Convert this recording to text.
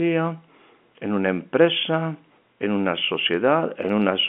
en una empresa, en una sociedad, en una